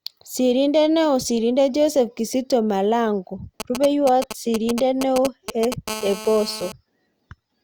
Sirindet neoo-Sirindet Joseph Kizito Malongo. Rupeiywot Sirindet neoo- hephoso